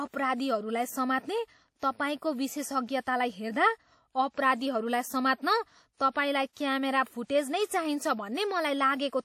अपराधीहरूलाई समात्ने तपाईँको विशेषज्ञतालाई हेर्दा अपराधीहरूलाई समात्न तपाईँलाई क्यामेरा फुटेज नै चाहिन्छ भन्ने मलाई लागेको